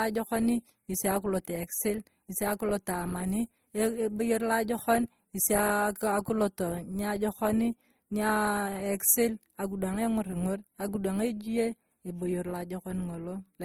bojokoni ng’esi akilot ekisil, ng’esi akilot amani, eboyer laajokon, ngesi aa akiloto niajokoni, niaekisil, akidwang eng’uring’or, ekudwang ejie eboyer loajokon